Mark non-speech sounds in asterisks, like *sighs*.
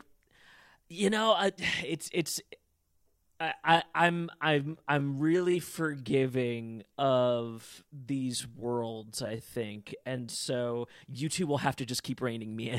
you know, *sighs* it's it's I, am I'm, I'm I'm really forgiving of these worlds, I think, and so you two will have to just keep reining me in.